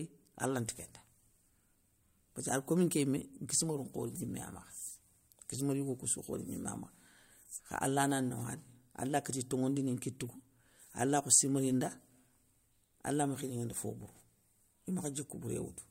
alanta kén nda, pésskeu ay khomi nké yimé nkissmérou nkhori gnimé ya makha, nkiss mér yigou koussou khori gnima makha, kha allah na nawari alakati tonŋondini nkitou kou allah khossi mari nda, allah makhi gnaŋinda fo bourou. Imakha djikou bouré woutou,